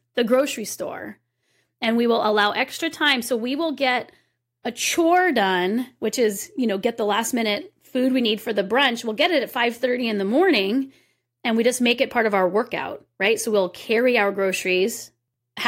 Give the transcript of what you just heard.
the grocery store. And we will allow extra time so we will get a chore done, which is, you know, get the last minute food we need for the brunch, we'll get it at 5:30 in the morning and we just make it part of our workout, right? So we'll carry our groceries